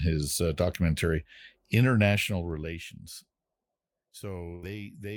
his uh, documentary, international relations. So they they